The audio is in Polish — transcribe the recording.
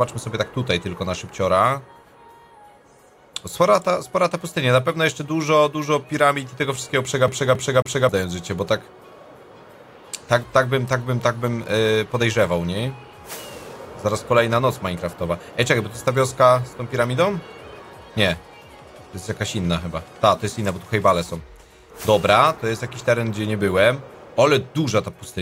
zobaczmy sobie tak tutaj tylko na szybciora. Spora ta, spora ta pustynia. Na pewno jeszcze dużo, dużo piramid i tego wszystkiego przegapiłem zdając życie, bo tak tak, tak bym, tak bym, tak bym yy, podejrzewał, nie? Zaraz kolejna noc Minecraftowa. Ej, czekaj, bo to jest ta wioska z tą piramidą? Nie. To jest jakaś inna chyba. Ta, to jest inna, bo tu hejbale są. Dobra, to jest jakiś teren, gdzie nie byłem. Ale duża ta pustynia.